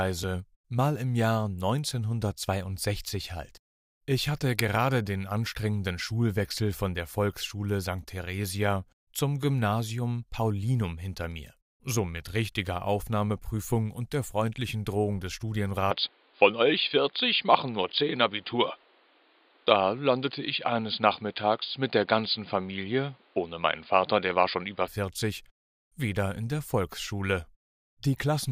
mal im Jahr 1962 halt. Ich hatte gerade den anstrengenden Schulwechsel von der Volksschule St. Theresia zum Gymnasium Paulinum hinter mir. So mit richtiger Aufnahmeprüfung und der freundlichen Drohung des Studienrats: Von euch 40 machen nur 10 Abitur. Da landete ich eines Nachmittags mit der ganzen Familie, ohne meinen Vater, der war schon über 40, wieder in der Volksschule. Die